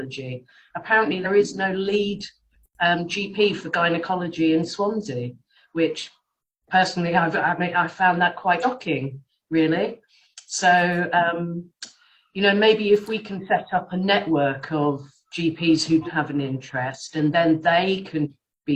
Apparently, there is no lead um, GP for gynecology in Swansea, which personally I've, I, mean, I found that quite shocking, really. So, um, you know, maybe if we can set up a network of GPs who have an interest, and then they can be